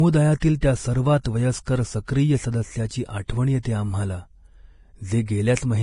समुदायातील त्या सर्वात वयस्कर सक्रिय सदस्याची आठवण येते आम्हाला, जे गेल्याच